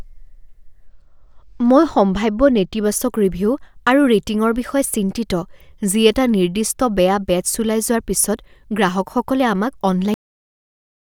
মই সম্ভাৱ্য নেতিবাচক ৰিভিউ আৰু ৰেটিংৰ বিষয়ে চিন্তিত যি এটা নিৰ্দিষ্ট বেয়া বেটছ ওলাই যোৱাৰ পিছত গ্ৰাহকসকলে আমাক অনলাইনত